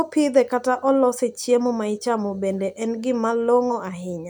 kumaopidhe kata olose chiemo maichamo bende en gimalong`o ahinya.